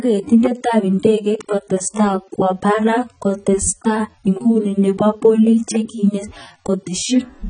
ketindetab idegeit kutesta kwo barak kostoenge ukungu nebo bolik chenyigisen, koteshi.